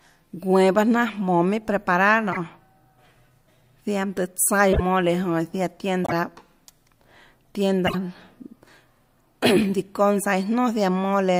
guenå pahâ jnanà jmonå minhà preparar nonê ziaã mønâ tøhê tsaíã mole jonã iã ziaã tienda lahâ tienda diconsa iâ nonà ziaã mole